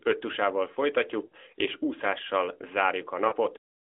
öttusával folytatjuk, és úszással zárjuk a napot.